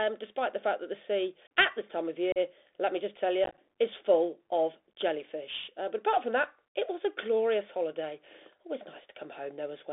despite the fact that the sea at this time of year, let me just tell you, is full of jellyfish. Uh, but apart from that, it was a glorious holiday. Always nice to come home though, as